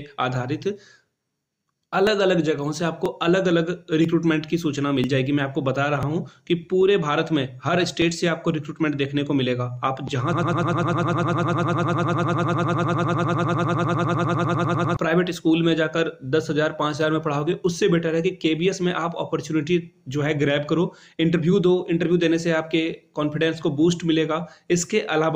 आधारित अलग अलग जगहों से आपको अलग अलग रिक्रूटमेंट की सूचना मिल जाएगी मैं आपको बता रहा हूँ कि पूरे भारत में हर स्टेट से आपको रिक्रूटमेंट देखने को मिलेगा आप जहाँ प्राइवेट स्कूल में जाकर दस हज़ार पाँच हज़ार में पढ़ाओगे उससे बेटर है कि के में आप अपॉर्चुनिटी जो है ग्रैप करो इंटरव्यू दो इंटरव्यू देने से आपके कॉन्फिडेंस को बूस्ट मिलेगा इसके अलावा